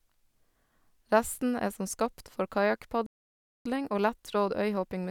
Resten er som skapt for kajakkpadling og lett-trådd øyhopping